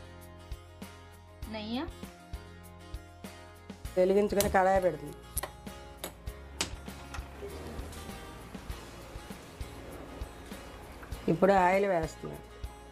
నెయ్యి వెలిగించుకొని కడాయి పెడుతుంది ఇప్పుడు ఆయిల్ వేస్తున్నాను